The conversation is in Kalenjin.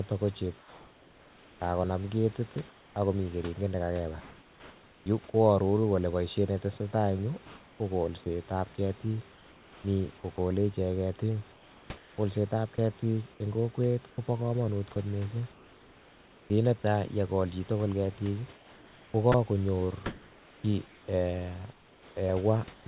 ko chepto kakonam ketit akomii keringet ne kakebal yu koaroru kole boishet netesei tai eng yu kokolset ab ketik mi kokolei ichek ketik, kolset ab ketik eng kokwet Kobo komonut kot mising kit netai yekol chitugul ketiik kokakonyor hewa